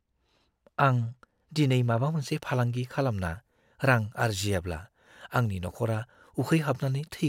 आं दिनै माबा मोनसे फालांगि खालामना रां आर्जियाब्ला आंनि नखरा उखैहाबनानै